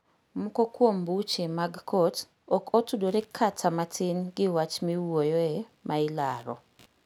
Moko kuom buche mag kot ok otudore kata matin gi wach miwuoyoe mailaro.